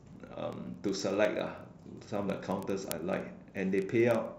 um to select ah some of the counters I like and they pay out